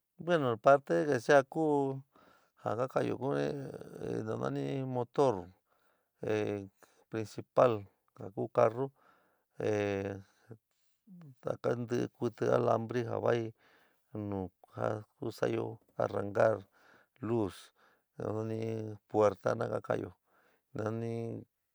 Bueno, parte que sea kuu ja kaayo kuu ja nani motor principal jo ku carro ee ja kuu todo ntele ja ku olambi ja voi nuu ka sa´ayo arrancar luz ja nani